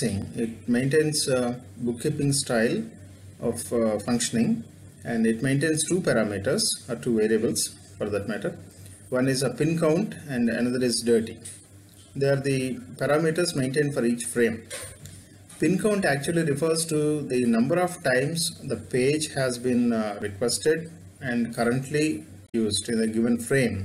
it maintains a bookkeeping style of uh, functioning and it maintains two parameters or uh, two variables for that matter. One is a pin count and another is dirty. They are the parameters maintained for each frame. Pin count actually refers to the number of times the page has been uh, requested and currently used in a given frame